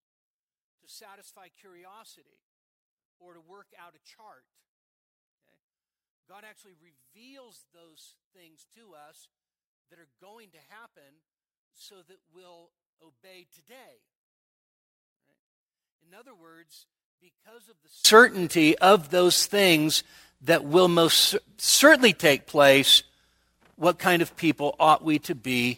to satisfy curiosity or to work out a chart. Okay? God actually reveals those things to us that are going to happen so that we'll obey today. Right? In other words, because of the certainty of those things that will most certainly take place, what kind of people ought we to be